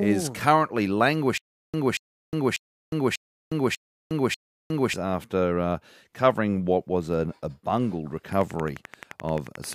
is currently languishing after uh, covering what was an, a bungled recovery of some